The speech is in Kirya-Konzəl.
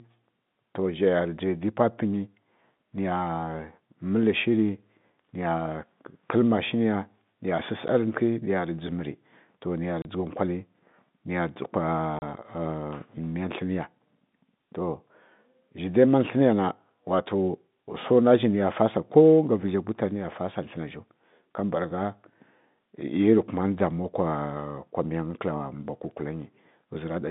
to zhai ya dzɑi di pwa pǝnyi niya mǝllǝ shiri niya kǝl mashǝnya niya sǝsarintǝghi niyari zdǝmri niya dzǝgha nkwali niya dzi kwa miya tlǝni ya to zhidai ma tlǝnǝyan wsa nwa kazhǝ niya fasa ko nga vǝzhi wgutanu kambǝragha ayi rǝ kumanǝ damuwa kǝla mbwa kwukwuli ghǝzǝ ra ɗa